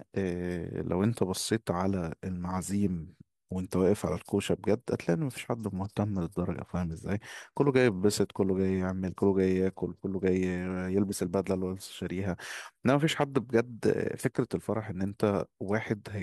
إيه لو انت بصيت على المعازيم وانت واقف على الكوشة بجد هتلاقي ان مفيش حد مهتم للدرجة فاهم ازاي كله جاي يتبسط كله جاي يعمل كله جاي ياكل كله جاي يلبس البدلة اللي هو لسه شاريها انما مفيش حد بجد آه، فكرة الفرح ان انت واحد